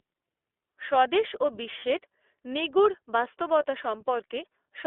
স্বদেশ ও বিশ্বের নিগুঢ় বাস্তবতা সম্পর্কে